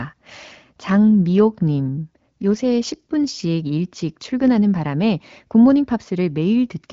장미옥님, 요새 10분씩 일찍 출근하는 바람에 굿모닝 팝스를 매일 듣게